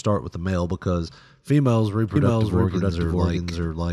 start with the male because females' reproductive organs are like